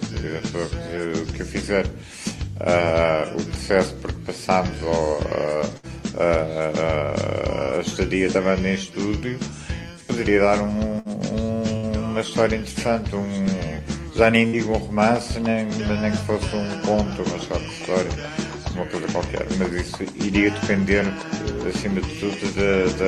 o que eu fizer. Uh, o processo por que passamos, ou, uh, a, a estadia também em estúdio, poderia dar um, um, uma história interessante, um, já nem digo um romance, nem, nem que fosse um conto, uma só história, uma coisa qualquer, mas isso iria depender, acima de tudo, da,